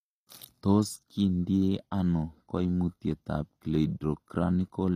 Tos kigindie ono koimutietab cleidocranial